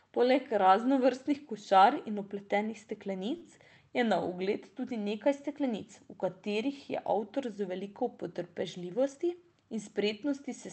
Poleg raznovrstnih košar in opletenih steklenic je na ogled tudi nekaj steklenic, v katerih je avtor z veliko potrpežljivosti in spretnosti